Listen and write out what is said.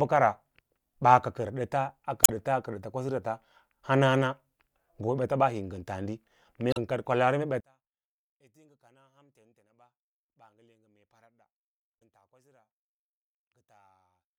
bakara baa karkav bats a kardets data kaa kir wasira ta hanan nga ho baa hik nga taadi mee ngan kad kwalaari ma bets eten ga kanaa ham tenten a ba baa ngale mga mee pavadda ngan tas kwasira nga taa